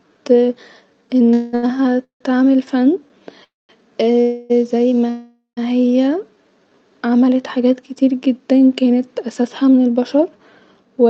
-انعا تقدر تعمل فن زي ما هي-عملت حاجات كتير جدا كانت اساسها من البشر-وهي